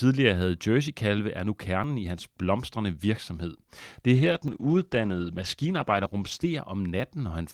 tidligere havde Jersey-kalve, er nu kernen i hans blomstrende virksomhed. Det er her, den uddannede maskinarbejder rumsterer om natten, når han